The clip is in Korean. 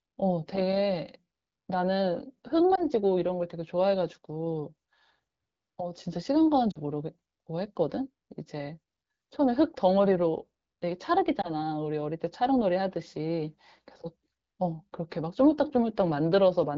어, 되게, 나는 흙 만지고 이런 걸 되게 좋아해가지고, 어, 진짜 시간 가는 모르고 했거든? 이제 처음에 흙 덩어리로 되게 찰흙이잖아. 우리 어릴 때 찰흙놀이 하듯이. 그래서, 어, 그렇게 막 조물딱조물딱 만들어서